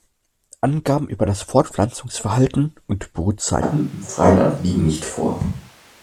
Angaben über das Fortpflanzungsverhalten und Brutzeiten im Freiland liegen nicht vor.